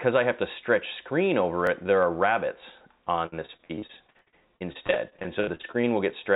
because I have to stretch screen over it, there are rabbets on this piece instead. And so the screen will get stretched